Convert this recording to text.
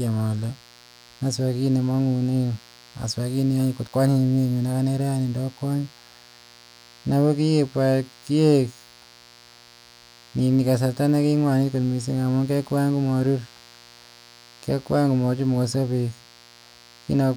anai oleouuu akieek kasarta nikiuiiii mising kiachop